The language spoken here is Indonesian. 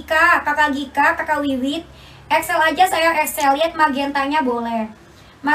Gika, Kakak Gika, Kakak Wiwit. XL aja saya XL. Lihat magentanya boleh.